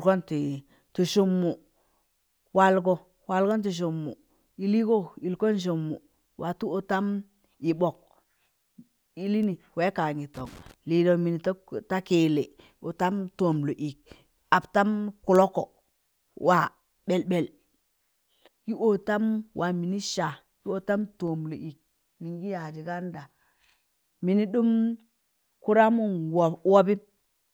mụdgọn tị sụm mụ, walgọ walgọn tị sụmmu, ịlịgọ ịlgọ tị sụmmụ, watọ ọtam yịbọk ịlịnị waị kangịtọn lịdọn mịnị ta kịyịllị ọtam tọm lọọ ịk, aptam kụlọkọ, ụla ɓẹlɓẹl kị ọtam waam mị saa, kị ọtam tọm lọọ ịk, mịngị yajị ganda mịnị dụm kụdamụ wọbịm